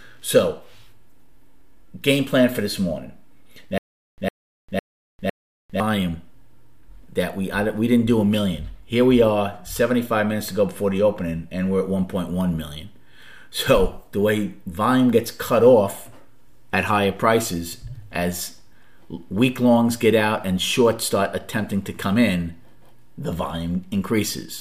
So, game plan for this morning. Now, volume that we I, we didn't do a million. Here we are, 75 minutes to go before the opening, and we're at 1.1 million. So the way volume gets cut off at higher prices as weak longs get out and shorts start attempting to come in, the volume increases.